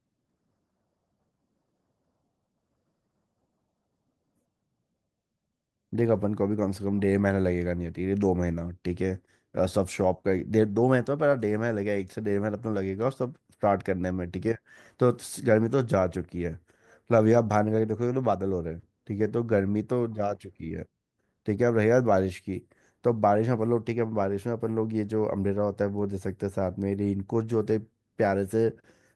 देख अपन को भी कम से कम डेढ़ महीना लगेगा नहीं ठीक है दो महीना ठीक है अ, सब शॉप का डेढ़ दो महीने तो है, पर डेढ़ महीना लगेगा एक से डेढ़ महीना अपना लगेगा और सब स्टार्ट करने में ठीक है तो स- गर्मी तो जा चुकी है मतलब अभी आप बाहर निकल के देखोगे तो बादल हो रहे हैं ठीक है तो गर्मी तो जा चुकी है ठीक है अब रही बात बारिश की तो बारिश में अपन लोग ठीक है बारिश में अपन लोग ये जो अम्ब्रेला होता है वो दे सकते हैं साथ में रेनकोट जो होते हैं प्यारे से